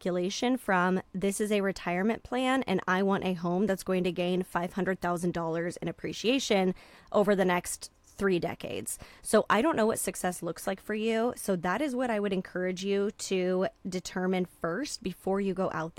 calculation from this is a retirement plan and I want a home that's going to gain $500,000 in appreciation over the next three decades. So I don't know what success looks like for you. So that is what I would encourage you to determine first before you go out